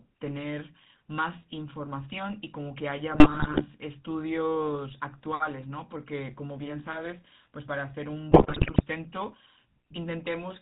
tener más información y como que haya más estudios actuales, ¿no? Porque como bien sabes, pues para hacer un buen sustento Intentemos